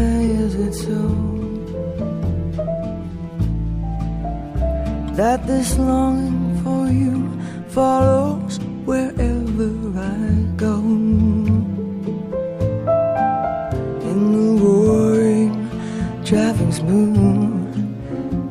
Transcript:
is it so that this longing for you follows wherever I go? In the roaring traffic's moon,